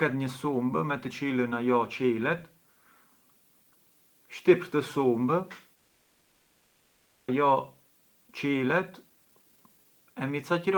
ket një sumb me të çilën ajo çilet shtyp rtë sumbë e ajo çilet, e mbi ca qëro,